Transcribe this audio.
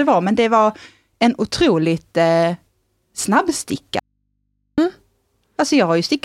det var, men det var en otroligt eh, snabbstickad Mm. Alltså jag har ju stickat